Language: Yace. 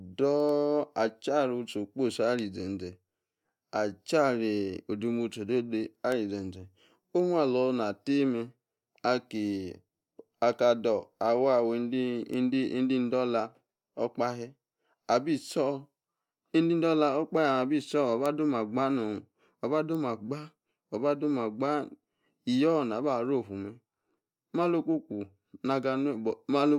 dull, acharutie, okposi artiey, zeze acharrie, odemosi-odode, arriey zeze, omu, alor-na tie mer, aki, aka ado awon awi, ende idola okpache, abi sor, ende-idola okpache abi sor, wa ba, doma gba nor, wa ba- dom na gba, nai ba, dom ma gba, iyor na ba-arofu mer, malo-okwo-kwo na, ga nu, buti-malo-okwo-kwo